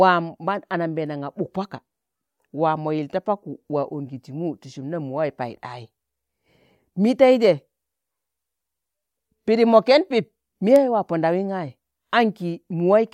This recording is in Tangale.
waam mag anambeena ng̣a ɓuk paka waa mo yil ta pakwu waa ongi ti mu, ti sum nam mu wai wa paiɗai, miteije pidim mo ken pip miyewai wa pọndawiṇ gai anki muwai